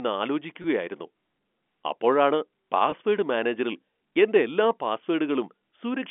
എന്ന് ആലോചിക്കുകയായിരുന്നു, അപ്പോഴാണ് പാസ്വേഡ് മാനേജറിൽ എൻ്റെ എല്ലാ പാസ്വേഡുകളും